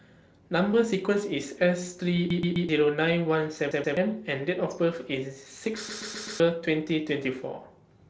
Number sequence IS S three eight Zero nine one seven M and Date of birth IS six October twenty twenty four